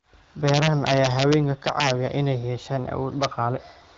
Beerahan ayaa haweenka ka caawiya inay yeeshaan awood dhaqaale.